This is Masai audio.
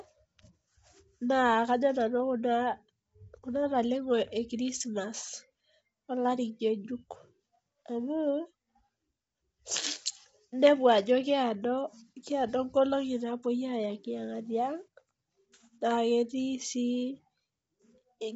naa kajo nana kuna talengo ekirisimas olari ng'ejuk amu inepu ajo kiado inkolong'i napoi ang naa